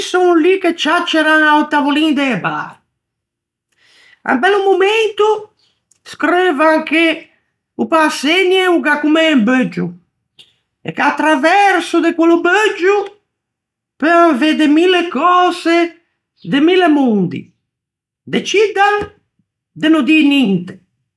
son lì che ciacceran a-o tavolin de un bar. À un bello momento screuvan che o päçenie o gh'à comme un beuggio, e che à traverso de quello beuggio peuan vedde mille cöse de mille mondi. Deciddan de no dî ninte,